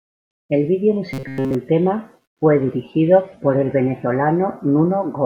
El video musical del tema fue dirigido por el venezolano Nuno